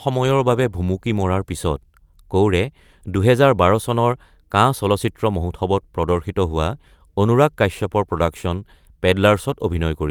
সময়ৰ বাবে ভুমুকি মৰাৰ পিছত কৌৰে ২০১২ চনৰ কান চলচ্চিত্ৰ মহোৎসৱত প্ৰদৰ্শিত হোৱা অনুৰাগ কাশ্যপৰ প্ৰডাকচন পেডলাৰ্ছত অভিনয়